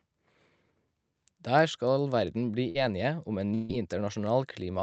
Der skal verden bli enige om en ny internasjonal